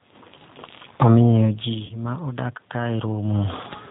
Omiyo, ji ma odak kae romo .